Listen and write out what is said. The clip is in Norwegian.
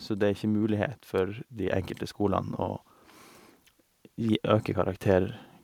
Så det er ikke mulighet for de enkelte skolene å gi øke karaktergrunnlaget.